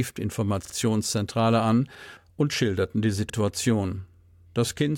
Giftinformationszentrale an und schilderten die Situation. Das Kind